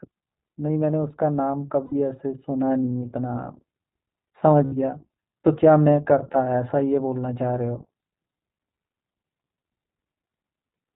नहीं मैंने उसका नाम कभी ऐसे सुना नहीं इतना समझ गया तो क्या मैं करता है ऐसा ये बोलना चाह रहे हो